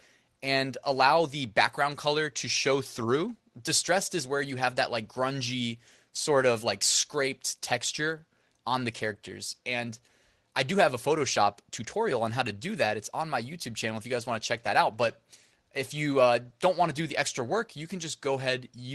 and allow the background color to show through distressed is where you have that like grungy sort of like scraped texture on the characters and I do have a Photoshop tutorial on how to do that. It's on my YouTube channel if you guys want to check that out. But if you uh, don't want to do the extra work, you can just go ahead,